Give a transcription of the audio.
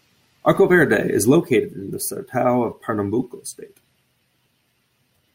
Arcoverde is located in the Sertao of Pernambuco state.